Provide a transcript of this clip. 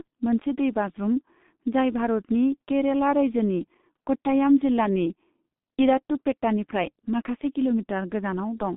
मोनसे दैबाज्रुम, जाय भारतनि केरेला रायजोनि कट्टायाम जिल्लानि इरात्तुपेत्तानिफ्राय माखासे किल'मिटार गोजानाव दं।